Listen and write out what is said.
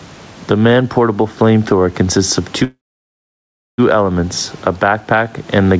The man-portable flamethrower consists of two elements: a backpack and the